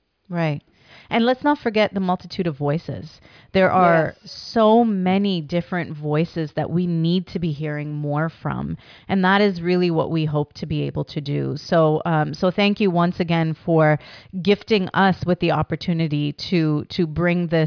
Right. And let's not forget the multitude of voices. There are yes. so many different voices that we need to be hearing more from, and that is really what we hope to be able to do. So, um, so thank you once again for gifting us with the opportunity to to bring this